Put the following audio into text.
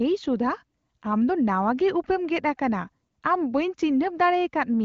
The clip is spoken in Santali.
ᱦᱮᱭ ᱥᱩᱫᱷᱟ, ᱟᱢ ᱫᱚ ᱱᱟᱣᱟᱜᱮ ᱩᱯᱮᱢ ᱜᱮᱫ ᱟᱠᱟᱱᱟ ! ᱟᱢ ᱵᱟᱹᱧ ᱪᱤᱱᱦᱟᱹᱯ ᱫᱟᱲᱮᱭᱟᱠᱟᱫ